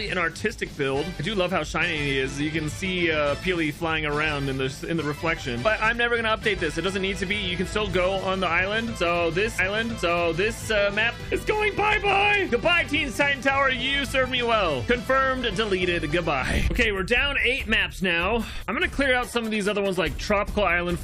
an artistic build. I do love how shiny he is. You can see uh, Peely flying around in the, in the reflection. But I'm never going to update this. It doesn't need to be. You can still go on the island. So this uh, map is going bye-bye. Goodbye, Teens Titan Tower. You served me well. Confirmed, deleted. Goodbye. Okay, we're down eight maps now. I'm going to clear out some of these other ones like Tropical Island